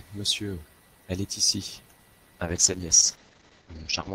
monsieur… elle est ici… avec sa nièce… une charmante